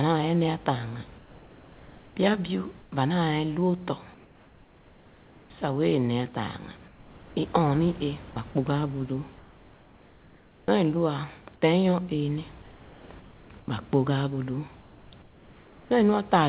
naa’e nea taaghan; pya biu ba naa’e lu ò tɔ sah wēē nea lāāghan. I ɔɔneh i éé ba kpogha biin lòò, sir é lua tɛɛhyo-ēē ni ba kpogha bün lōō, sor é lua lāa